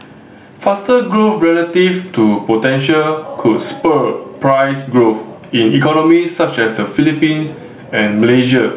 faster growth relative to potential could spur price growth in economies such as the Philippines and Malaysia